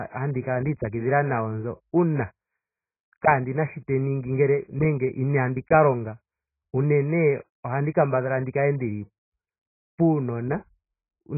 handi kala ndii pyakidhila nayo mbyo. uuna ndaahena shoka tandi ningi nenge inaandi ka longa. unene ohandi kambadhala ndi kale ndili puunona.